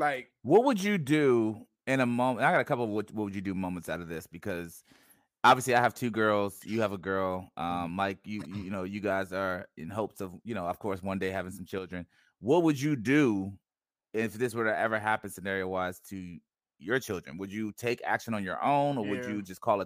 like what would you do in a moment? I got a couple of what, what would you do moments out of this because obviously I have two girls. You have a girl. Mm-hmm. Um, Mike, you you know you guys are in hopes of you know of course one day having some children. What would you do if this were to ever happen scenario wise to your children? Would you take action on your own, or yeah. would you just call